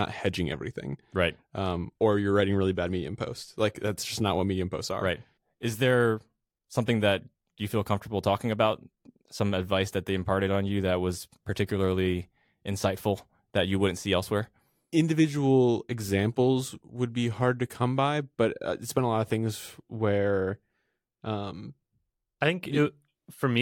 not hedging everything. Right. Um, or you're writing really bad medium posts. Like that's just not what medium posts are. Right. Is there something that you feel comfortable talking about? Some advice that they imparted on you that was particularly insightful that you wouldn't see elsewhere? Individual examples would be hard to come by, but uh, it's been a lot of things where um, I think it, for me,